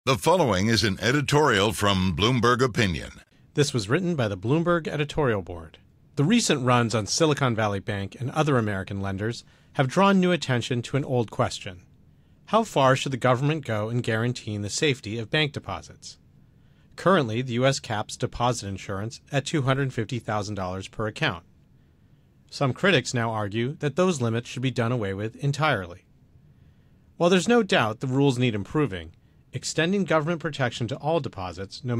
The following is an editorial from Bloomberg Opinion. This was written by the Bloomberg Editorial Board. The recent runs on Silicon Valley Bank and other American lenders have drawn new attention to an old question How far should the government go in guaranteeing the safety of bank deposits? Currently, the U.S. caps deposit insurance at $250,000 per account. Some critics now argue that those limits should be done away with entirely. While there's no doubt the rules need improving, extending government protection to all deposits, no